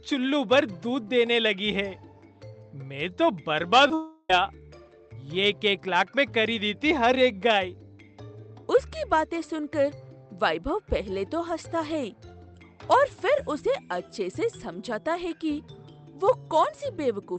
चुल्लू भर दूध देने लगी है मैं तो बर्बाद गया एक एक लाख में करी दी थी हर एक गाय उसकी बातें सुनकर वैभव पहले तो हंसता है और फिर उसे अच्छे से समझाता है कि वो कौन सी बेवकूफी